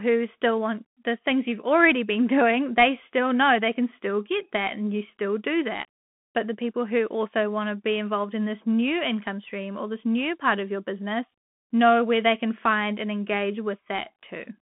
who still want the things you've already been doing, they still know they can still get that and you still do that. But the people who also want to be involved in this new income stream or this new part of your business know where they can find and engage with that too.